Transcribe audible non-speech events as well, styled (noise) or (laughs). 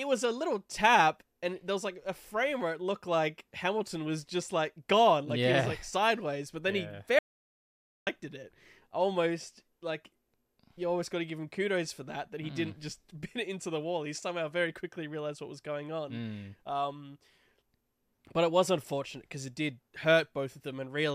It was a little tap and there was like a frame where it looked like Hamilton was just like gone, like yeah. he was like sideways, but then yeah. he very collected it. Almost like you always got to give him kudos for that that he mm. didn't just (laughs) bin it into the wall. He somehow very quickly realized what was going on. Mm. Um, but it was unfortunate because it did hurt both of them, and really